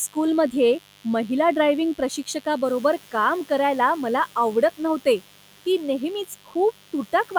स्कूलमध्ये महिला ड्रायव्हिंग प्रशिक्षकाबरोबर काम करायला मला आवडत नव्हते. ती नेहमीच खूप तूटक